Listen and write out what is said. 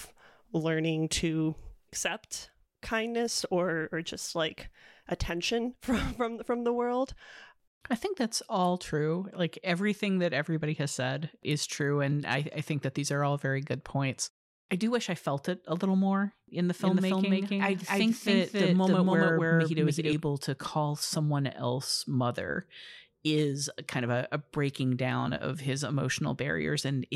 learning to accept kindness or or just like attention from from from the world. I think that's all true. Like everything that everybody has said is true, and I, I think that these are all very good points. I do wish I felt it a little more in the filmmaking. I think that the moment where Mahito is able to call someone else mother is kind of a, a breaking down of his emotional barriers and